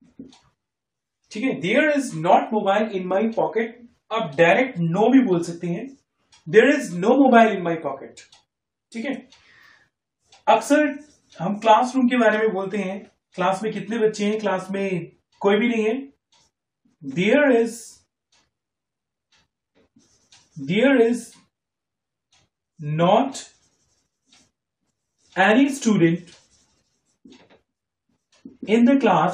ठीक है there is not mobile in my pocket आप डायरेक्ट नो भी बोल सकते हैं there is no mobile in my pocket ठीक है अक्सर हम क्लासरूम के बारे में बोलते हैं क्लास में कितने बच्चे हैं क्लास में कोई भी नहीं है there is there is not any student in the class